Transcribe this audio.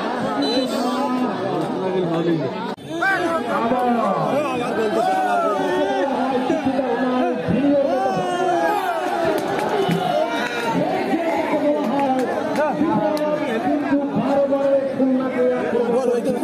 আবার ওয়ান